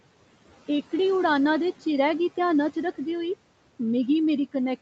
एह्कड़ी उड़ाना दे चिरै गी ध्याना च रखदे होई मिगी मेरी कनैक्टिंग